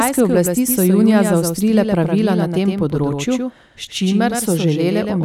Kitajske oblasti so junija zaostrile pravila na tem področju, s čimer so želele